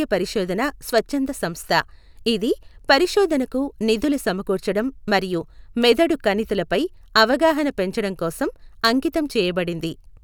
పరిశోధన స్వచ్ఛంద సంస్థ, ఇది పరిశోధనకు నిధులు సమకూర్చడం మరియు మెదడు కణితిలపై అవగాహన పెంచడం కోసం అంకితం చేయబడింది.